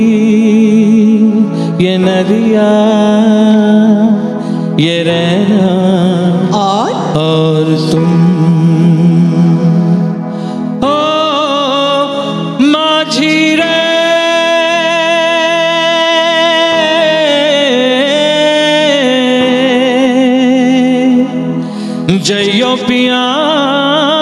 ये नदिया ये रहना और और तुम ओ माझी जो पिया